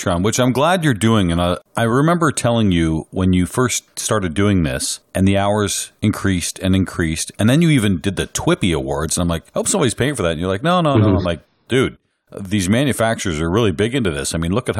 which I'm glad you're doing. And I, I remember telling you when you first started doing this, and the hours increased and increased. And then you even did the Twippy Awards. And I'm like, I hope somebody's paying for that. And you're like, no, no, no. Mm-hmm. I'm like, dude, these manufacturers are really big into this. I mean, look at